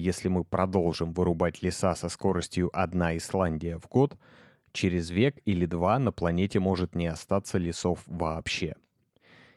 если мы продолжим вырубать леса со скоростью одна Исландия в год, через век или два на планете может не остаться лесов вообще.